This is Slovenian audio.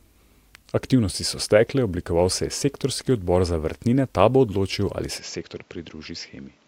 Aktivnosti so stekle, oblikoval se je sektorski odbor za vrtnine, ta bo odločil, ali se sektor pridruži shemi.